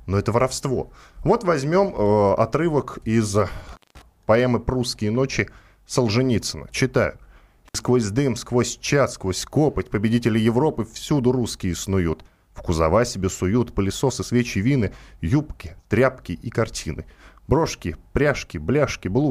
но ну, это воровство. Вот возьмем э, отрывок из поэмы «Прусские ночи» Солженицына. Читаю. сквозь дым, сквозь чат, сквозь копоть победители Европы всюду русские снуют. В кузова себе суют пылесосы, свечи, вины, юбки, тряпки и картины. Брошки, пряжки, бляшки,